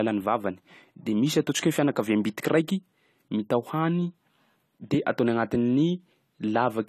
alalan'ny vavany. De misy ataontsika hoe fianakaviam-bitiky raiky mitao hany de ataony agnatin'ny lavaky